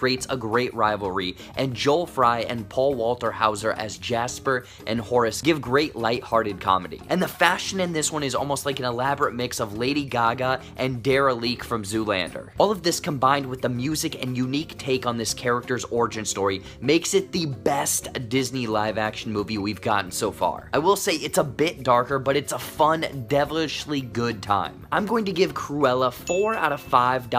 creates a great rivalry, and Joel Fry and Paul Walter Hauser as Jasper and Horace give great light-hearted comedy. And the fashion in this one is almost like an elaborate mix of Lady Gaga and Derelicte from Zoolander. All of this combined with the music and unique take on this character's origin story makes it the best Disney live-action movie we've gotten so far. I will say it's a bit darker, but it's a fun, devilishly good time. I'm going to give Cruella 4 out of 5